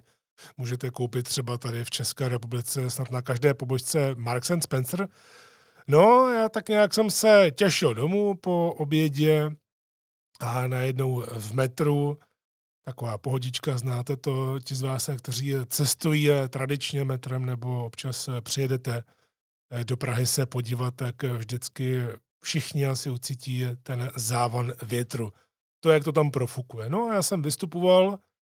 můžete koupit třeba tady v České republice, snad na každé pobočce Marks and Spencer. No, já tak nějak jsem se těšil domů po obědě a najednou v metru, taková pohodička, znáte to, ti z vás, kteří cestují tradičně metrem nebo občas přijedete do Prahy se podívat, tak vždycky všichni asi ucítí ten závan větru. To, jak to tam profukuje. No a já jsem vystupoval